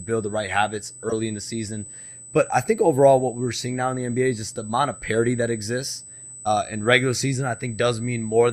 build the right habits early in the season. But I think overall, what we're seeing now in the NBA is just the amount of parity that exists uh, in regular season. I think does mean more